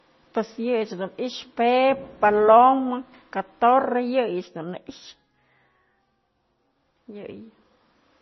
Pues yëch jedun i'ixë pe'ep, paloma, katorra, yëyëch dun na i'ixë yëyë.